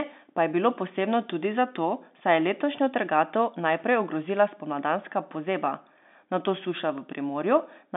pa je bilo posebno tudi zato, saj je letošnjo trgatev najprej ogrozila spomladanska pozeba, nato suša v Primorju,